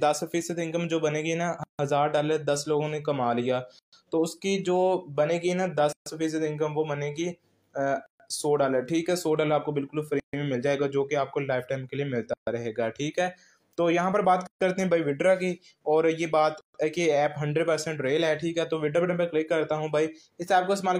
दस फीसद इनकम जो बनेगी ना हज़ार डॉलर दस लोगों ने कमा लिया तो उसकी जो बनेगी ना दस फीसद इनकम वो बनेगी सो डॉलर ठीक है सो डॉलर आपको बिल्कुल फ्री में मिल जाएगा जो कि आपको लाइफ टाइम के लिए मिलता रहेगा ठीक है तो यहाँ पर बात करते हैं भाई विड्रा की और ये बात है कि ऐप हंड्रेड परसेंट रेल है ठीक है तो विड्रा बटन पर क्लिक करता हूँ भाई इस ऐप को इस्तेमाल